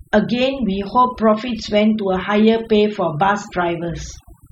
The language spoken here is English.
again we hope profits went to a higher pay for bus drivers